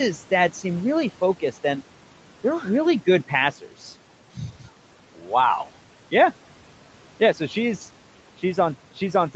Dad, seem really focused, and they're really good passers." Wow. Yeah. Yeah. So she's she's on she's on